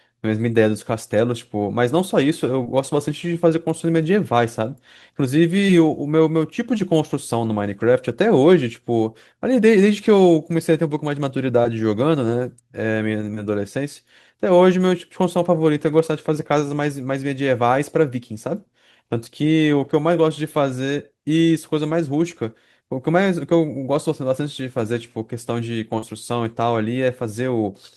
a mesma ideia dos castelos, tipo, mas não só isso, eu gosto bastante de fazer construções medievais, sabe? Inclusive, o, o meu, meu tipo de construção no Minecraft até hoje, tipo, ali de- desde que eu comecei a ter um pouco mais de maturidade jogando, né? É, minha, minha adolescência, até hoje, meu tipo de construção favorito é gostar de fazer casas mais, mais medievais para vikings, sabe? Tanto que o que eu mais gosto de fazer, e isso, coisa mais rústica. O que eu mais, o que eu gosto bastante de fazer, tipo, questão de construção e tal ali, é fazer o